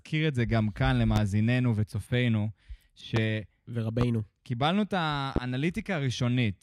את זה גם כאן למאזיננו וצופינו, ש... ורבינו. קיבלנו את האנליטיקה הראשונית,